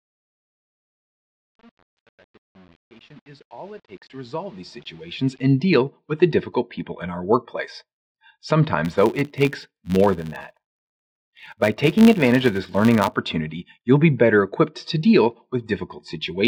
situations. Sometimes effective communication is all it takes to resolve these situations and deal with the difficult people in our workplace. Sometimes, though, it takes more than that. By taking advantage of this learning opportunity, you'll be better equipped to deal with difficult situations